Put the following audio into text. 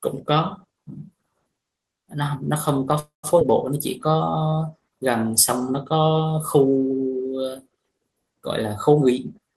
cũng có nó nó không có phố bộ nó chỉ có gần sông nó có khu ờ, gọi là khu người